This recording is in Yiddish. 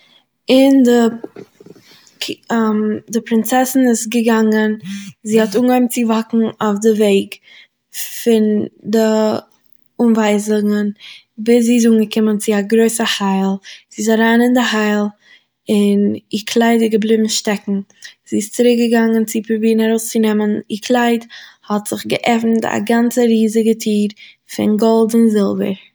און די א- די פרינצעסן איז געגאנגען, זי האט אנגעהויבן צו וואקן אויף די וועג, פון די אנווייזונגען ביז זי איז אנגעקומען צו א גרויסע הייל. זי איז אריין אין די הייל און איר קלייד איז געליבן שטעקן, זי איז צוריקגעגאנגען צו פרובירן ארויסצונעמען איר קלייד האט זיך געעפענט א גאנצע ריזיגע טיר פון גאלד און זילבער